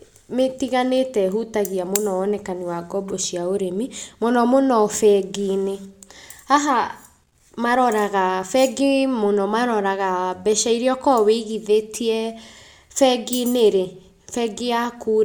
ĩtiganĩte ĩhutagia mũno wonekani wa ngombo cia ũrĩmi mũno mũno bengi-inĩ. Haha maroraga, bengi mũno maroraga mbeca iria ũkoragwo ũigithĩtie bengi-inĩ rĩ, bengi yaku